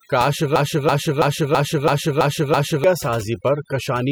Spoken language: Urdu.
کاشغر، سازی پر کشانی